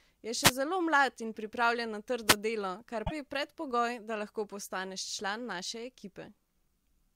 Je še zelo mlad in pripravljen na trdo delo, kar prvi predpogoj, da lahko postaneš član naše ekipe.